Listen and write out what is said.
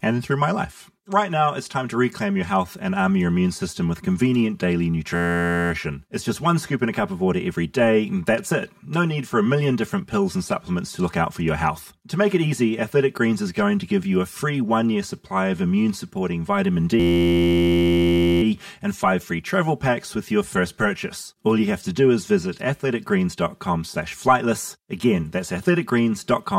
and through my life. Right now, it's time to reclaim your health and arm your immune system with convenient daily nutrition. It's just one scoop in a cup of water every day, and that's it. No need for a million different pills and supplements to look out for your health. To make it easy, Athletic Greens is going to give you a free one year supply of immune supporting vitamin D and five free travel packs with your first purchase. All you have to do is visit athleticgreens.com slash flightless. Again, that's athleticgreens.com